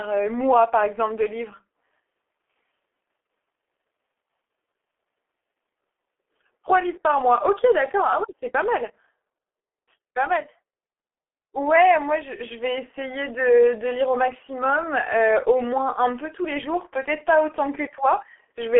euh, mois, par exemple, de livres? Trois livres par mois. Ok, d'accord. Ah oui, c'est pas mal. Pas mal. Ouais, moi je, je vais essayer de, de lire au maximum, euh, au moins un peu tous les jours, peut-être pas autant que toi. Je vais